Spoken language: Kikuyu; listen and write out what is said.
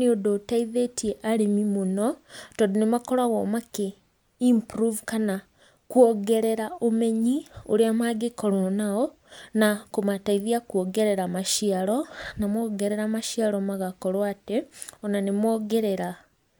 nĩ ũndũ ũteithĩtie arĩmi mũno, tondũ nĩ makoragwo makĩ improve kana kuongerera ũmenyi ũrĩa mangĩkorwo nao, na kũmateithia kuongerera maciaro, na mongerera maciaro magakorwo atĩ, ona nĩ mongerera